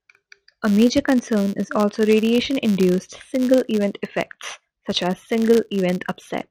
A major concern is also radiation-induced "single-event effects" such as single event upset.